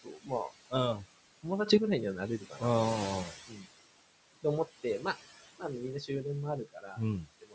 とまあ、友達ぐらいにはなれるかな、うん、っ思ってまあまあみんな終電もあるから、うん、ってま